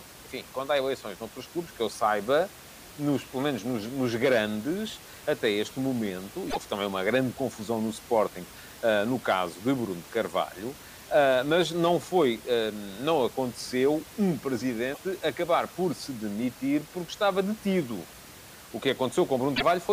Enfim, quando há eleições noutros clubes, que eu saiba, nos, pelo menos nos, nos, grandes, até este momento, houve também uma grande confusão no Sporting, uh, no caso de Bruno de Carvalho, uh, mas não foi, uh, não aconteceu um presidente acabar por se demitir porque estava detido. O que aconteceu com Bruno Carvalho foi